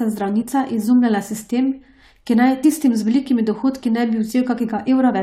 zdravnica izumljala sistem, ki naj tistim z velikimi dohodki ne bi vzel kakega evra